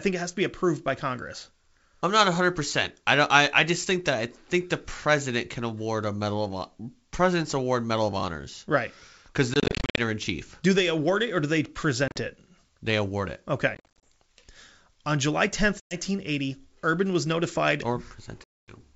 think it has to be approved by Congress. I'm not 100. percent I don't. I, I just think that I think the president can award a medal of presidents award medal of honors. Right. Because they're the commander in chief. Do they award it or do they present it? They award it. Okay. On July 10th, 1980, Urban was notified or presented